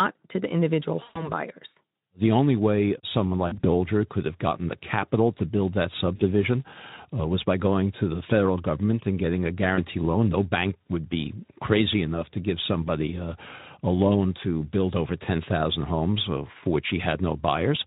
to the individual buyers. The only way someone like Doelger could have gotten the capital to build that subdivision uh, was by going to the federal government and getting a guarantee loan. No bank would be crazy enough to give somebody uh, a loan to build over 10,000 homes, uh, for which he had no buyers.